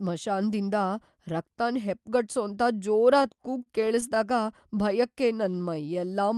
ಸ್ಮಶಾನದಿಂದ ರಕ್ತನ್‌ ಹೆಪ್ಪ್ಗಟ್ಸೋಂಥ ಜೋರಾದ್‌ ಕೂಗ್‌ ಕೇಳಿಸ್ದಾಗ ಭಯಕ್ಕೆ ನನ್‌ ಮೈಯೆಲ್ಲ